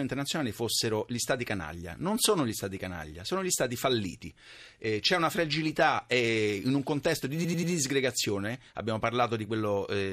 internazionali fossero gli Stati canaglia. Non sono gli Stati canaglia, sono gli Stati falliti. Eh, c'è una fragilità eh, in un contesto di disgregazione, abbiamo parlato di quello eh,